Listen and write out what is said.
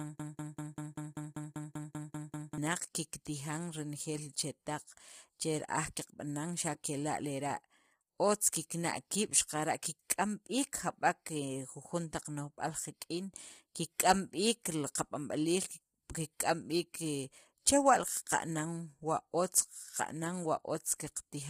ke'apanaq kiktijan renejeel li chetaq che ra'aj qab'anan, xa' kela' lera' otz kikna' kiib' xaqara' kikk'am b'iik jab'ek he jujon taq no'jb'aal qak'in, kikk'a b'iik li qab'amb'aliil, kikk'am b'iik he chewa' qa'nan, wa otz qa'nan, wa otz qatija'n,